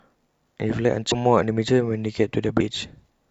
and if left unchecked more unmanageable when they get to their age